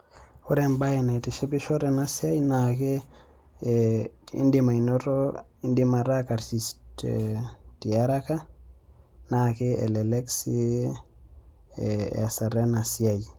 Ore ebae naitishipisho tenasiai naake idim ainoto idim ataa karsis tiaraka, nake elelek si eesata enasiai.